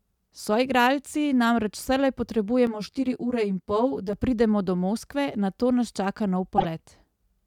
S soigralci namreč vselej potrebujemo štiri ure in pol, da pridemo do Moskve, nato nas čaka nov polet.